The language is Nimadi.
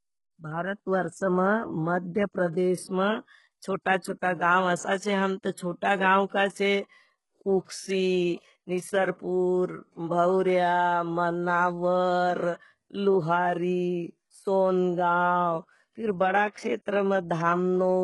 भारत वर्षम मद्य प्रदेश में चोटा चोटा गाव असा चे। हम तो चोटा गाव का चे कुखसी, निशरपूर, भवर्या, मनावर, लुहारी, सोन गाव, फिर बड़ाक शेत्र में धामनोद,